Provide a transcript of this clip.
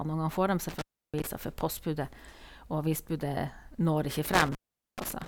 Og noen ganger så får dem avisa for postbudet og avisbudet når ikke